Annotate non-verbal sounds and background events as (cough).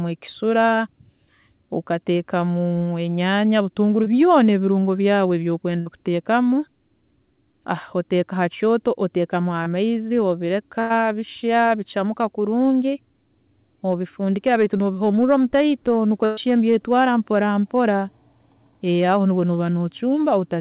ekisula, okateekamu enyanya butunguru, byoona ebirungo byawe ebi okwenda kuteekamu, (hesitation) oteeka ha kyooto, oteekamu amaizi obireka bishya bicamuka kurungi obifundikira, baitu nobiha omurro mutaito nikwe bishye nibyetwaara mpora mpora, (hesitation) aho nibwe nooba nocumba